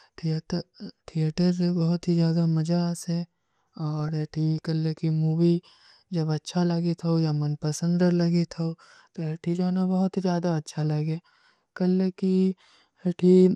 ଥିଯେଟର ବହୁତ ଜାଦା ମଜ ସେ ଔର ଅଥୀ କଲକୀ ମୂଵୀ ଜବ। ଅଚ୍ଛା ଲଗୀ ଥୋ ଯା ମନପସଂଦର ଲଗୀ ଥୋ ତୋ ଅଥୀ ଜାନା ବହୁତ ଜାଦା ଅଚ୍ଛା ଲଗେ କଲକୀ ଅଥୀ